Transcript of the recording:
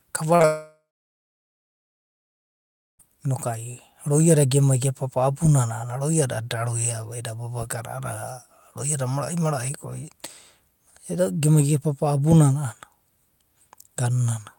kavanana noku roia da gemai gepapa abunana a’anana roiada a’adada da roia vaida babagada. roia da marai marai dada. gemai ge papa abunana a’anana ganuna